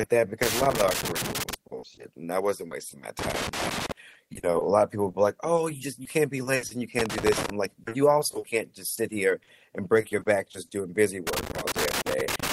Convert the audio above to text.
that because a lot of our curriculum was bullshit and I wasn't wasting my time. Like, you know, a lot of people be like, "Oh, you just you can't be lazy and you can't do this." I'm like, "But you also can't just sit here and break your back just doing busy work all damn day."